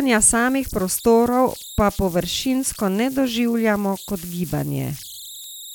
samih prostorov pa površinsko ne doživljamo kot gibanje.